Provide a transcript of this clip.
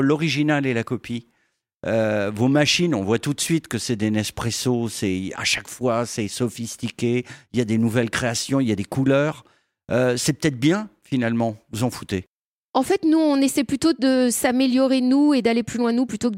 l'original et la copie. Euh, vos machines, on voit tout de suite que c'est des Nespresso, c'est à chaque fois c'est sophistiqué, il y a des nouvelles créations, il y a des couleurs. Euh, c'est peut-être bien finalement, vous en foutez. En fait, nous, on essaie plutôt de s'améliorer nous et d'aller plus loin nous plutôt que